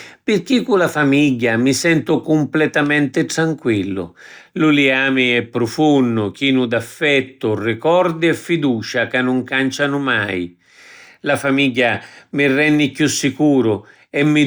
pirchì cu la famigghia mi sentu cumpletamenti tranquillu. Lu lijami è prufunnu, chinu d’affettu, ricordi e fiducia ca nun cancianu mai. La famigghia mi renni chiù sicuru e mi